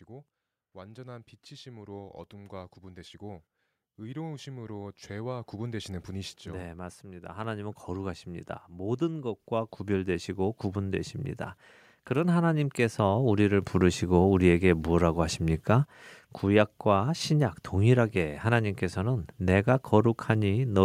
완전한 빛이심으로 어둠과 구분되시고 의로우심으로 죄와 구분되시는 분이시죠. 네, 맞습니다. 하나님은 거룩하십니다. 모든 것과 구별되시고 구분되십니다. 그런 하나님께서 우리를 부르시고 우리에게 뭐라고 하십니까? 구약과 신약 동일하게 하나님께서는 내가 거룩하니